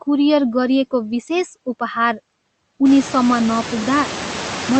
courier गरिएको विशेष उपहार उनीसम्म नपुग्दा म